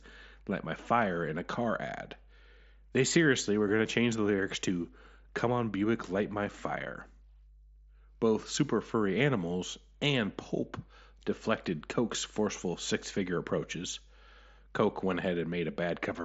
Light My Fire in a car ad. They seriously were going to change the lyrics to Come on Buick Light My Fire. Both Super Furry Animals and Pulp deflected Coke's forceful six figure approaches. Coke went ahead and made a bad cover